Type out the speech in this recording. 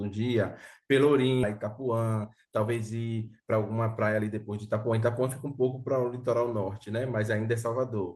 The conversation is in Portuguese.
dia, Pelourinho, Itapuã, talvez ir para alguma praia ali depois de Itapuã. Itapuã fica um pouco para o litoral norte, né? Mas ainda é Salvador.